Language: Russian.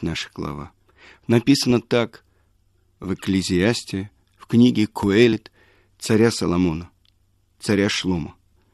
наша глава. Написано так в Экклезиасте, в книге Куэлит, царя Соломона, царя Шлома.